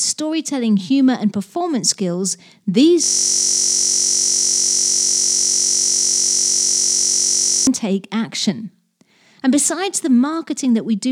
storytelling, humour, and performance skills, these and take action. And besides the marketing that we do